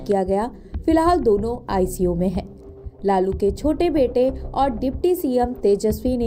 किया गया फिलहाल दोनों आईसीयू में हैं। लालू के छोटे बेटे और डिप्टी सीएम तेजस्वी ने